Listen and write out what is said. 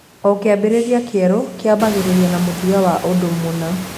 O kĩambĩrĩria kĩerũ kĩambagĩrĩria na mũthia wa ũndũ mũna.